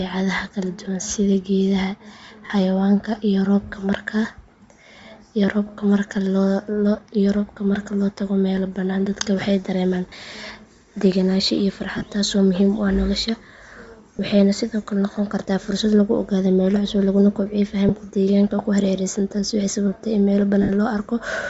dabeecadaha kala duwan sida geedaha xayawaanka iyo roobka marka loo tago meelo bannaan dadka waxay dareemaan degenaansho iyo farxad taasoo muhiim u ah nolosha waxayna sidoo kale noqon kartaa fursad lagu ogaado meelo cusub laguna kobciyo fahamka deegaanka ku hareeraysan taasi waxay sababtay in meelo